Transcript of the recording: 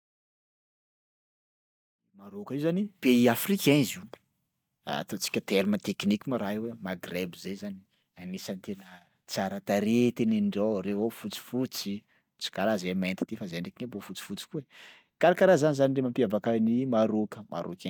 Mar 么 ka ndray, izy io zany Mar 么 ka io zany pays africain izy io, ataontsika terme technique ma raha io hoe Maghreb zay izany e. Anisany tena tsara tarehy tenenindreo ao reo ao fotsifotsy tsy karaha zahay mainty ty fa zahay ndraiky nge mb 么 fotsifotsy koa e, karakaraha zany zany le mampiavaka an'i Mar 么 ka, marocain.